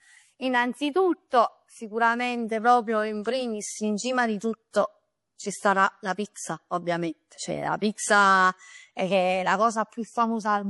innanzitutto sicuramente proprio in primis, in cima di tutto ci starà la pizza ovviament, ceh, a pizza è la cosa più famosa al